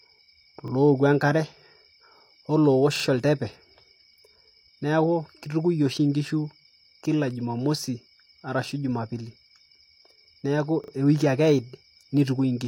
enkare olowosh oltepe neeku kitukui oshi inkishu kila jumamosi arashu jumapili neeku ewiki ake eid nitukui inkishu.